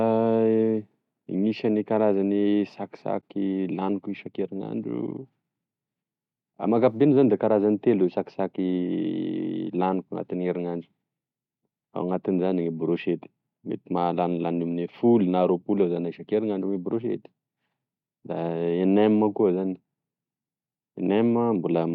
Gn'isagne karazagne sakisaky laniko isakerinandro amin'akapobeny zany da karazany telo e sakisaky laniko agnatin'erinandro ao anatinizany gne brochette mety mahalanilany eo aminy folo na roapolo eo zany isakerinandro gne brochette da e nem koa zany nem mbola